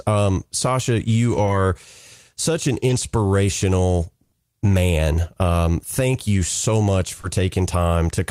Um, Sasha, you are such an inspirational man. Um, thank you so much for taking time to